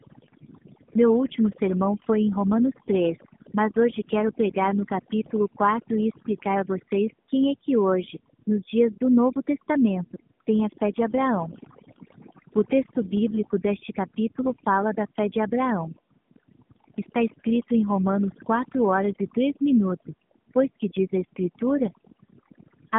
Meu último sermão foi em Romanos 3, mas hoje quero pregar no capítulo 4 e explicar a vocês quem é que hoje, nos dias do Novo Testamento, tem a fé de Abraão. O texto bíblico deste capítulo fala da fé de Abraão. Está escrito em Romanos 4 horas e 3 minutos, pois que diz a Escritura?